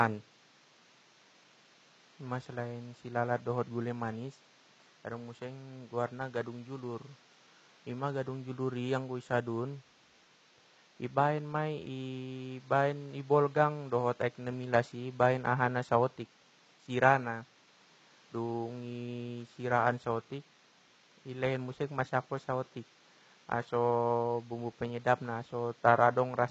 an, ima selain silalat dot gule manis, adong muse guarna gadung julur, ima gadung julur i anggo i sadun ibaen mai i baen- i bolgang dot aek na milas i ibaen ahana saotik sirana dung i siraan saotik i baen muse masako saotik aso bumbu penyedap na aso taradong rasa